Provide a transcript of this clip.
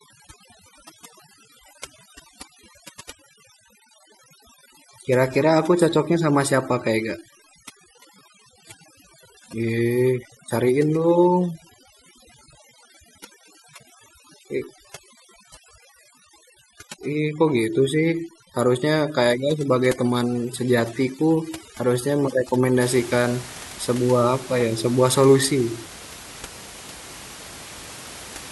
Kira-kira aku cocoknya sama siapa kayak gak? Ih, cariin dong. Ih, ih, kok gitu sih? Harusnya kayaknya sebagai teman sejatiku harusnya merekomendasikan sebuah apa ya, sebuah solusi.